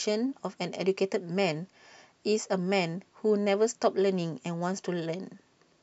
of an educated man is A man who never stops learning and wants to learn